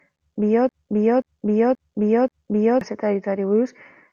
kazetaritzari buruz